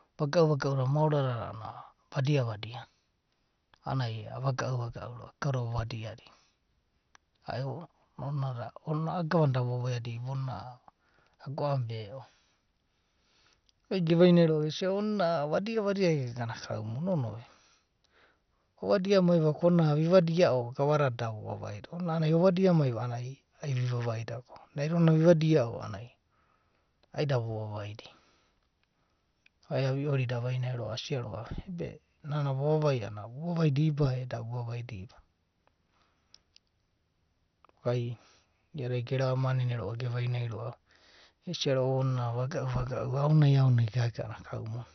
vagau da maora dada a’anana vadia vadia a’anana ai avagau vagau roa’va, kauda vava dia da ona a’a gava na da vovavaia diba ona agomu veo, gevainai roa’va gesia roa’va ona vadia vadia gaga na kaumuna, ono ve, ova diam ai va ko ona vivadia o gava dada dada da vo vavaida, ona ai ova diam ai a’anana ai vivavaida ko naida ona vivadia a’anana ai davo vavaida ai avioridia avainai roa’va asia roa’va be nana vavavai a’anana vuvavai diba e da vuvavai. kou ai ia da gena manene roa’va ge vainai roa’va, gesia roa. va ona vagau vagau aonai aonai gagana kaumuna